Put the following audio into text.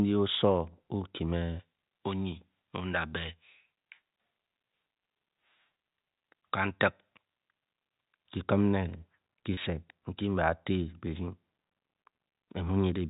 ndyi osowo õõ kime onyi mu nda bé kantak kikim ne kyise nki ba ti byiring me mu nyndenv